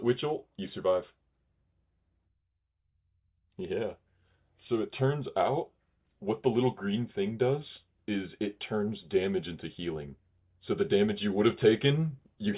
Witchel, you survive. Yeah. So it turns out what the little green thing does is it turns damage into healing. So the damage you would have taken, you